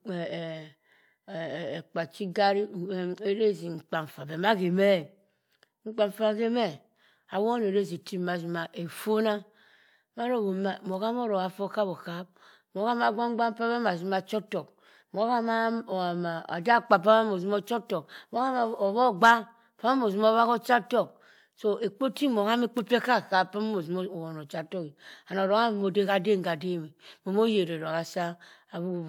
ekpa chi egareb ereze mkpa mfa abah geh meh mkpa mfa gheme mka mfa ghe meh awon ereze chim atima efon ah aronma muh ohamo orogha fuh oleap okap. Moh hama agbang gban pah atimoh acho ottok moman actah agboghe pah muh uchi ottok ofu ogba feh muh utimi ucho ottok muh ahama adakpa pah mua utimo ocho otok ma ohogba feh muh utimah owehe ocha tok muh ahama ada kpa peh mu utimuh ocho otok ofuh ogpa utimo uwehe ucha tok muh utimuha peh hahap peh mutimoh buru ucho otokphe ano arongha haden haden eh amuyen erogha si afufuh.